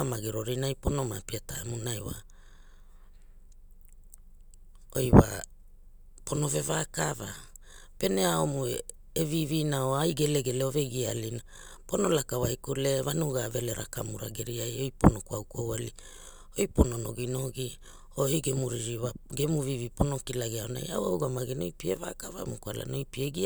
ugamagi rorirai pono ma apia taimu nai wa oi wa pono vevakava pene aumu e vivina or ai gelegele ove gia alina pono laka waikule vanuga velera komara geria oi pono kwau kwau ali oi pono noginogi oi gemu ririwa gemu vivi pono kilagia aunai au a ugamagina oi pie vakava mu kwalana oi pie gia